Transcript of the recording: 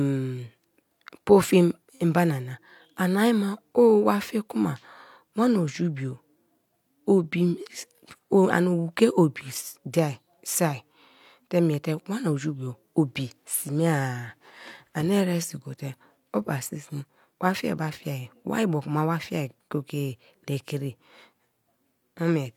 poo fi mbana na ani ma o fie kuma wana oju bio obi ani owu ke obi dee sua te miete wana oju bio obi sme a ani eresi gote o pasisi wa fii ba wa ibioku ma wafii go go-e le kri.